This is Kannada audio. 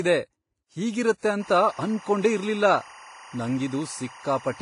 ಹೀಗಿರತ್ತೆ ಅಂತ ಅನ್ಕೊಂಡೇ ಇರ್ಲಿಲ್ಲ. ನಂಗಿದು ಸಿಕ್ಕಾಪಟ್ಟೆ